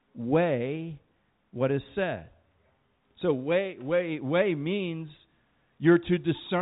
weigh what is said. So, weigh, weigh, weigh means you're to discern,